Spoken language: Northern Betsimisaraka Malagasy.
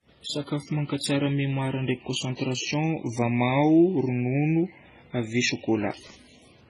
Sakafo mankatsara mémoire ndraiky concentration: vamaho, ronono, ave chocolat.